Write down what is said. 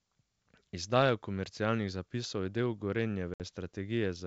Izdaja komercialnih zapisov je del Gorenjeve strategije za